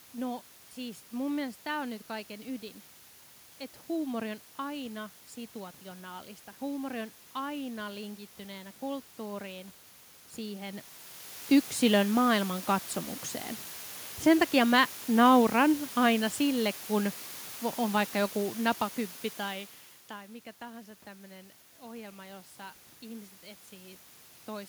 No siis mun mielestä tämä on nyt kaiken ydin. Että huumori on aina situationaalista. Huumori on aina linkittyneenä kulttuuriin, siihen yksilön maailman katsomukseen. Sen takia mä nauran aina sille, kun on vaikka joku napakymppi tai, tai mikä tahansa tämmöinen ohjelma, jossa ihmiset etsii toista